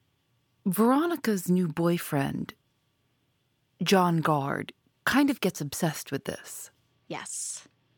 Veronica's new boyfriend John Guard, kind of gets obsessed with this. Yes.